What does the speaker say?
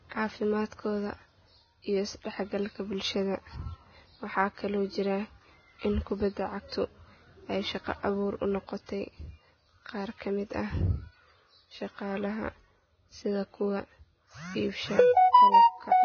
caafimaadkooda iyo isdhexgalka bulshada waxa kaloo jirta in kubadda cagtu ay shaqo abuur u noqotay qaar ka mid ah shaqaalaha sida kuwa iibsha qalabka